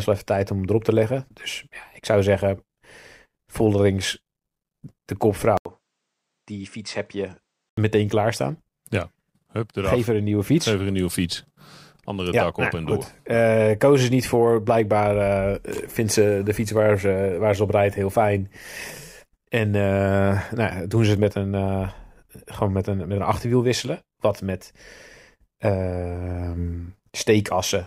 wel even tijd om erop te leggen. Dus ja, ik zou zeggen, Volderings, de kopvrouw, die fiets heb je meteen klaarstaan. Hup, Geef er een nieuwe fiets. Geef er een nieuwe fiets. Andere tak op nou, en door. Uh, koos niet voor. Blijkbaar vinden eh, vindt ze de fiets waar ze, waar ze op rijdt heel fijn. En eh, nou, doen ze het met een, gewoon met, een, met een achterwiel wisselen. Wat met ehm, steekassen